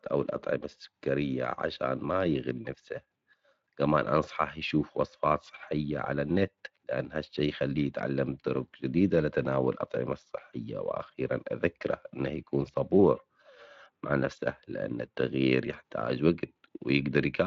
او الاطعمة السكرية عشان ما يغل نفسه. كمان انصحه يشوف وصفات صحية على النت لان هالشي يخليه يتعلم طرق جديدة لتناول اطعمة صحية. واخيرا اذكره انه يكون صبور. معنا لان التغيير يحتاج وقت ويقدر يكافئ